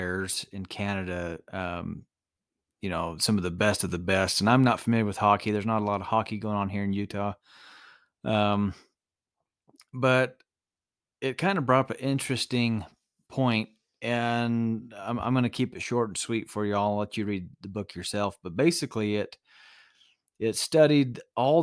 players in canada um, you know some of the best of the best and i'm not familiar with hockey there's not a lot of hockey going on here in utah um, but it kind of brought up an interesting point, and I'm, I'm going to keep it short and sweet for you. all I'll let you read the book yourself. But basically, it it studied all